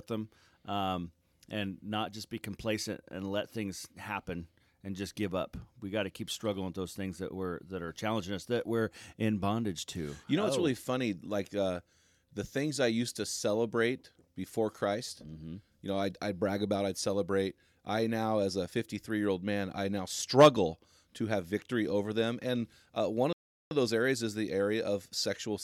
them, um, and not just be complacent and let things happen and just give up. We got to keep struggling with those things that we're that are challenging us that we're in bondage to. You know, oh. it's really funny. Like uh, the things I used to celebrate before Christ. Mm-hmm. You know, I'd, I'd brag about, I'd celebrate. I now, as a 53 year old man, I now struggle to have victory over them. And uh, one of those areas is the area of sexual